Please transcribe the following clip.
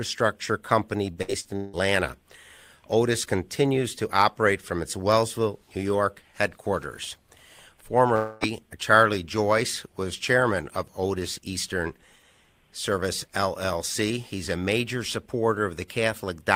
infrastructure company based in Atlanta. Otis continues to operate from its Wellsville, New York headquarters. Formerly, Charlie Joyce was chairman of Otis Eastern Service LLC. He's a major supporter of the Catholic